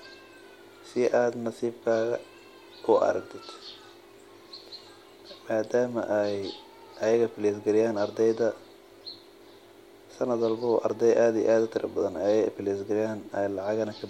nasibkada sanad walbo ardeey fara badan aay lacag